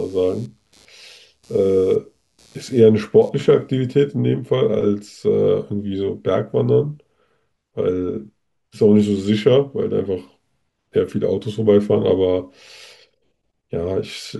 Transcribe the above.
sagen. Äh, ist eher eine sportliche Aktivität in dem Fall als äh, irgendwie so Bergwandern, weil ist auch nicht so sicher, weil da einfach ja, viele Autos vorbeifahren, aber ja, ich,